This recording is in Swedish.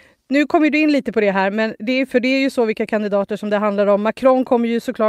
Nu kommer du in lite på det här, men det är, för det är ju så vilka kandidater som det handlar om. Macron kommer ju såklart